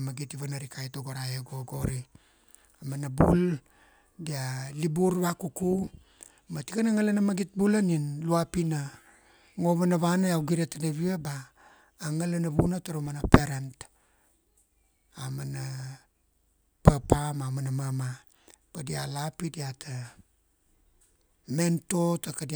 magit i vanarikai tago ra e go gori. A mana bul dia libur vakuku, ma tikana ngalana magit bula nin, lua pi na ngo vanavana iau gire tadavia ba, a ngalana vuna tara mana parent. A mana papa ma mana mama. Padia la pi diata,` mentor ta kadia